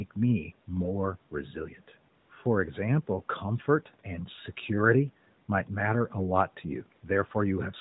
make me more resilient. For example, comfort and security might matter a lot to you. Therefore, you have